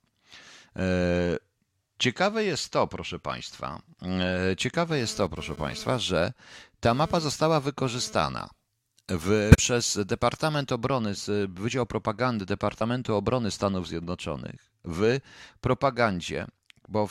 E, ciekawe jest to, proszę Państwa, e, ciekawe jest to, proszę Państwa, że ta mapa została wykorzystana w, przez Departament Obrony, Wydział Propagandy Departamentu Obrony Stanów Zjednoczonych w propagandzie, bo w